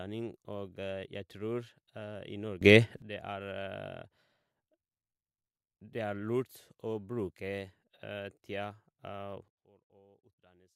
og jeg tror i Norge det er det er lurt å bruke tida for å utdanne